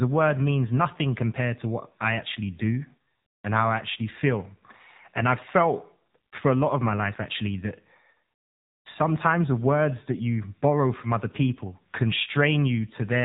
the word means nothing compared to what I actually do and how I actually feel. And I felt for a lot of my life actually that sometimes the words that you borrow from other people constrain you to